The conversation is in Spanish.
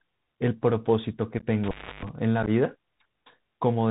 el propósito que tengo en la vida, como